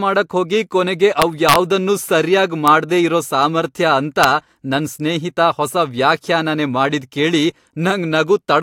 ಮಾಡಕ್ಹೋಗಿ ಕೊನೆಗೆ ಅವ್ಯಾವ್ದನ್ನೂ ಸರ್ಯಾಗ್ ಮಾಡ್ದೇ ಇರೋ ಸಾಮರ್ಥ್ಯ ಅಂತ ನನ್ ಸ್ನೇಹಿತ ಹೊಸ ವ್ಯಾಖ್ಯಾನನೇ ಮಾಡಿದ್ ಕೇಳಿ ನಂಗ್ ನಗು